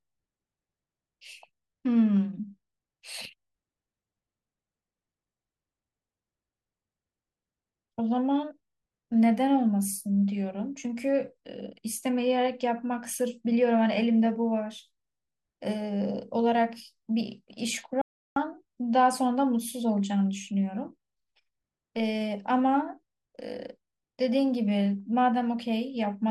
Hmm. O zaman Neden olmasın diyorum. Çünkü e, istemeyerek yapmak sırf biliyorum hani elimde bu var e, olarak bir iş kurarsam daha sonra da mutsuz olacağını düşünüyorum. E, ama e, dediğin gibi madem okey yapmada